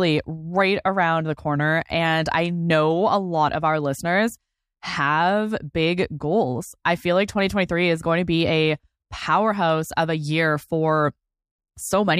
right around the corner. And I know a lot of our listeners have big goals. I feel like 2023 is going to be a powerhouse of a year for so many